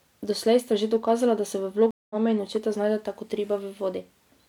Doslej sta že dokazala, da se v vlogah mame in očeta znajdeta kot riba v vodi.